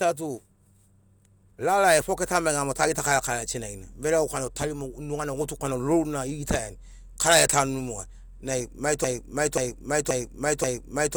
tu lala e foketa mo ta gita karakaraiagiani senagina veregaukana tarima nugana kotukana roruna gegitaiani karai getanuni moga nai ma toma